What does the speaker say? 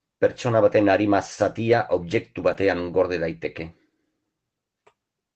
Pertsona baten arima zatia objektu batean gorde daiteke.